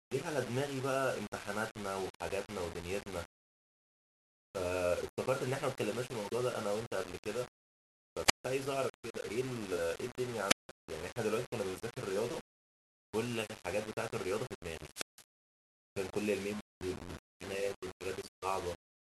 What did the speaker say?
جه على دماغي بقى امتحاناتنا وحاجاتنا ودنيتنا فافتكرت ان احنا ما اتكلمناش في الموضوع ده انا وانت قبل كده فكنت عايز اعرف كده ايه ال- ايه الدنيا عندك؟ يعني احنا دلوقتي كنا بنذاكر رياضه كل الحاجات بتاعت الرياضه في دماغي فاهم كل الميم والامتحانات والحاجات الصعبه